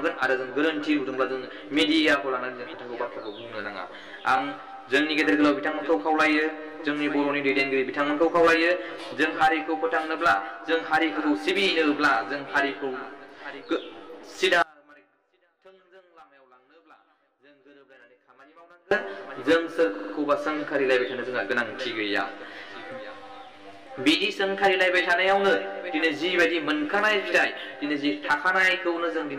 आरो जों गोरोन्थि नुदोंब्ला जों मिडियाखौ लानानै जों खोथाखौ बाथ्राखौ बुंनो नाङा आं जोंनि गेदेर गोलाव बिथांमोनखौ खावलायो जोंनि बर'नि दैदेनगिरि बिथांमोनखौ खावलायो जों हारिखौ फोथांनोब्ला जों हारिखौ सिबिनोब्ला जों हारिखौ सिदा जों सोरखौबा सोंखारिलायबाय थानो जोंहा गोनांथि गैया बिदि सोंखारिलायबाय थानायावनो दिनै जिबायदि मोनखानाय फिथाइ दिनै जि थाखानायखौनो जों